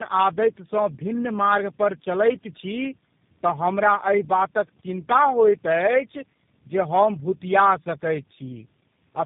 आदतिसँ भिन्न मार्ग पर चलैत छी तऽ हमरा एहि बातक चिन्ता होइत अछि जे हम भुतिया सकैत छी